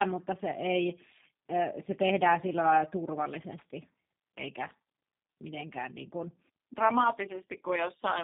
mutta se ei, se tehdään sillä lailla turvallisesti, eikä mitenkään niin kuin dramaattisesti kuin jossain